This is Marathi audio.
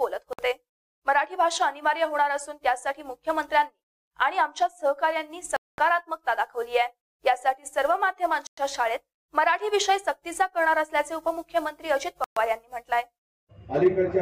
बोलत होते मराठी भाषा अनिवार्य होणार असून त्यासाठी मुख्यमंत्र्यांनी आणि आमच्या सहकार्यांनी सकारात्मकता दाखवली आहे यासाठी सर्व माध्यमांच्या शाळेत मराठी विषय सक्तीचा करणार असल्याचे उपमुख्यमंत्री अजित पवार यांनी म्हटलंय अलीकडच्या